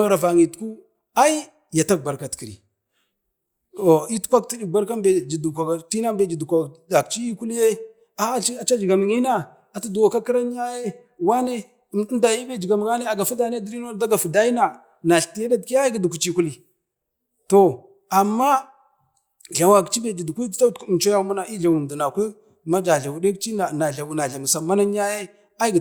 mariravanyi ai yatak barkat kiri, i jlawa i gano binan be aja dukwago jlawarci i kuli yi imdinno acasuwenyi na ko itkwa kakarin yaya wane aye na gafiti siktlawa ne ane du riro na dagafi daina ai yadukwe kuli toh amma jlawak ii bo aja dukwi tita, amma ko awna jlawi na wunaski sam manam yaye aigita